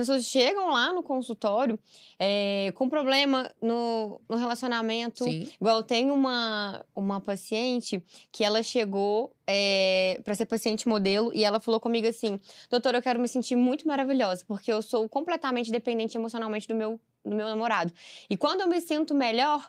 pessoas chegam lá no consultório é, com problema no, no relacionamento. Sim. Igual tem uma, uma paciente que ela chegou é, para ser paciente modelo e ela falou comigo assim: Doutora, eu quero me sentir muito maravilhosa, porque eu sou completamente dependente emocionalmente do meu do meu namorado. E quando eu me sinto melhor,